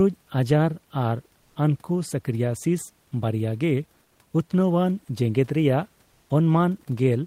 ᱟᱡᱟᱨ ᱟᱨ ᱚᱱᱠᱳᱥᱟᱨᱠᱤᱭᱟᱥᱤᱥ ᱵᱟᱨᱭᱟ ᱜᱮ ᱩᱛᱱᱟᱹᱣᱟᱱ ᱡᱮᱜᱮᱫ ᱨᱮᱭᱟᱜ ᱚᱱᱢᱟᱱ ᱜᱮᱞ